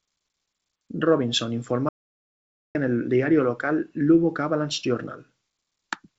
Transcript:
Robinson, informaron en el diario local Lubbock Avalanche-Journal.